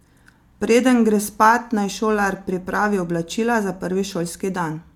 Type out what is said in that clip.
Preden gre spat, naj šolar pripravi oblačila za prvi šolski dan.